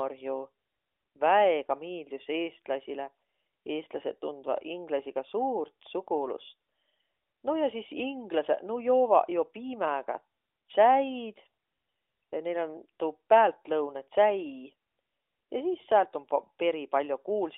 jo väega miildüs eestläisile. Eestläseq tundvaq ingläisiga suurt sugulust. No ja sis ingläseq, nuuq joovaq jo piimäga tsäid ja näil om tuu päältlõunõtsäi. Ja sis säält om pa- peris pall'o kuulsit